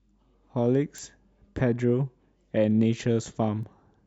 Horlicks Pedro and Nature's Farm